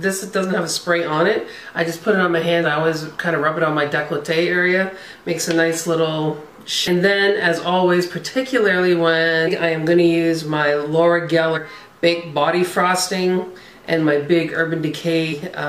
this doesn't have a spray on it. I just put it on my hands I always kind of rub it on my decollete area. Makes a nice little shimmer. And then, as always, particularly when I am going to use my Laura Geller Baked Body Frosting and my big Urban Decay